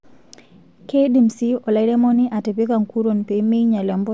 Keidim sii olairemoni atipika nkuruon peemeinyal